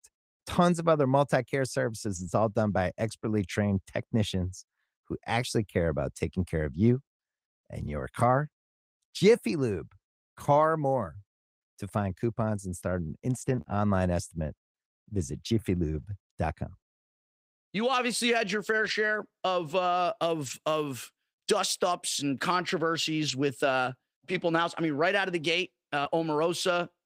tons of other multi care services. It's all done by expertly trained technicians who actually care about taking care of you and your car. Jiffy Lube, car more. To find coupons and start an instant online estimate, visit jiffylube.com. You obviously had your fair share of uh, of of dust ups and controversies with uh, people now. I mean, right out of the gate, uh, Omarosa